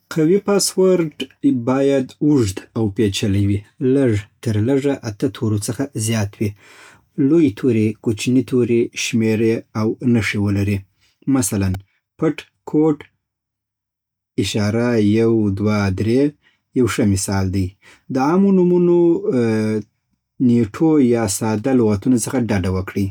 قوي پاسورډ باید اوږد او پيچلی وي. تر لږ تر لږه اته تورو څخه زیات وي. لوی توري، کوچني توري، شمېرې او نښې ولري. مثلاً: ”پټ-کود یو دوه دری شکل یو ښه مثال دی. د عامو نومونو، نېټو یا ساده لغتونو څخه ډډه وکړئ